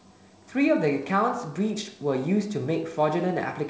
three of the accounts breached were used to make fraudulent applications